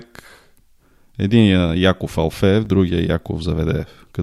бек, Единия е Яков Алфеев, другия е Яков Заведеев,